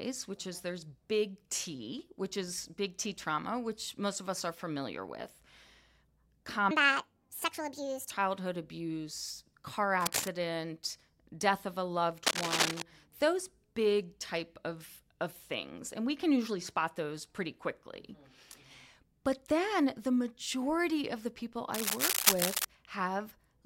ways, which is there's big T, which is big T trauma, which most of us are familiar with combat, sexual abuse, childhood abuse, car accident, death of a loved one, those big type of, of things. And we can usually spot those pretty quickly. Mm-hmm. But then the majority of the people I work with have